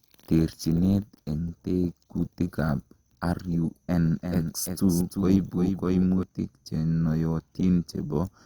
Terchinet en tekutikab RUNX2 koibu koimutik chenoyotin chebo